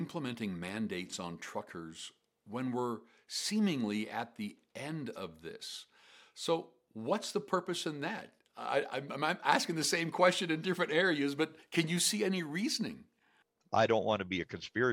implementing mandates on truckers when we're seemingly at the end of this. So, what's the purpose in that? I, am asking the same question in different areas, but can you see any reasoning? I don't want to be a conspiracy